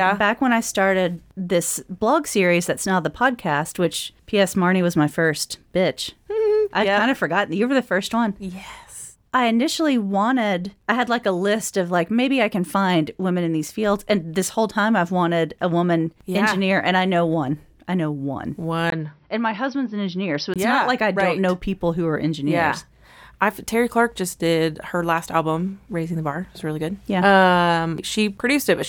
yeah. back when I started this blog series that's now the podcast, which P.S. Marnie was my first bitch. I've yeah. kind of forgotten. You were the first one. Yeah. I initially wanted, I had like a list of like, maybe I can find women in these fields. And this whole time I've wanted a woman yeah. engineer, and I know one. I know one. One. And my husband's an engineer, so it's yeah, not like I right. don't know people who are engineers. Yeah. I've, Terri Clark just did her last album, Raising the Bar. It's really good. Yeah. Um, she produced it, but